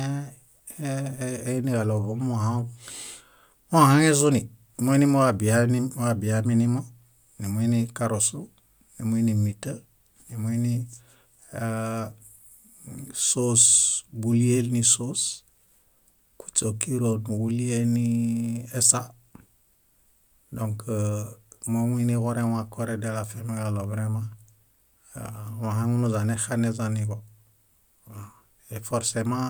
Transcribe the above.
e- einiġaɭo momuhaŋ- mohaŋezuni, moinimowabiayani wabiayaminimo. Nimuini karosu, nimuini míta, nimuini áa- sóos búlienisoos, kuśe ókironiġulie niiesa. Dõk momuiniorẽwa koredele afiamiġaɭo vremã wahaŋunuźanexaneźaniġo eforsemã